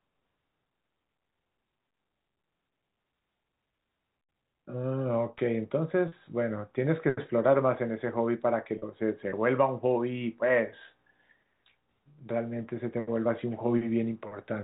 Ah, ok, entonces, bueno, tienes que explorar más en ese hobby para que lo, se, se vuelva un hobby, pues, realmente se te vuelva así un hobby bien importante,